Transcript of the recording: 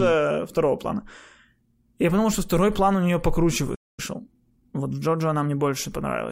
за второго плана. Я подумал, что второй план у нее покруче вышел. Вот в Джорджа она мне больше понравилась.